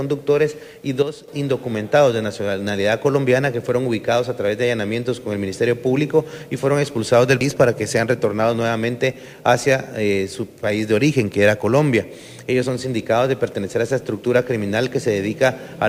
conductores y dos indocumentados de nacionalidad colombiana que fueron ubicados a través de allanamientos con el Ministerio Público y fueron expulsados del para que sean retornados nuevamente hacia eh, su país de origen, que era Colombia. Ellos son sindicados de pertenecer a esa estructura criminal que se dedica a